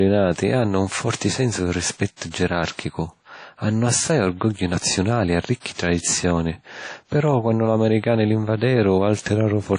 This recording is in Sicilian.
disciplinati e hannu un forti sensu di rispettu geràrchicu. Hannu assai orgogghiu naziunali e ricchi tradizioni, però quannu l’Amiricani l’invaderu, alteraru